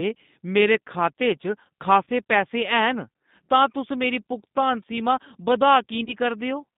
मेरे खाते च खासे पैसे हैन तां तुस मेरी भुगतान सीमा बधाऽ की नेईं करदे ओ?